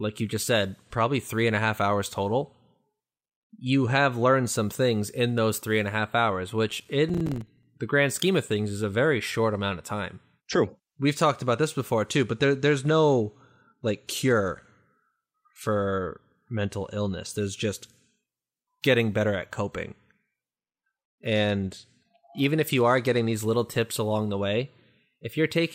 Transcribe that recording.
like you just said, probably three and a half hours total, you have learned some things in those three and a half hours, which in the grand scheme of things is a very short amount of time. True. We've talked about this before too, but there, there's no like cure for mental illness. There's just getting better at coping. And even if you are getting these little tips along the way, if you're